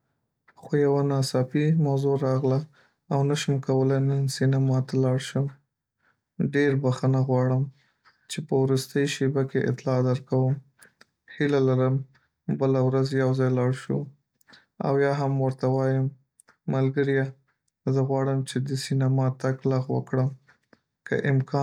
خو یوه ناڅاپي موضوع راغله او نه شم کولی نن سینما ته لاړ شم. ډېر بښنه غواړم چې په وروستۍ شېبه کې اطلاع درکوم هیله لرم بله ورځ یو ځای لاړ شو او یا هم ورته وایم: ملګریه! زه غواړم چې د سینما تګ لغوه کړم که امکان